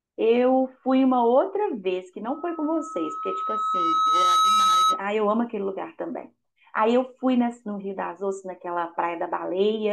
Eu fui uma outra vez, que não foi com vocês, porque, tipo assim, vou lá demais. Ah, eu amo aquele lugar também. Aí eu fui nesse- no Rio das Ostras, naquela Praia da Baleia,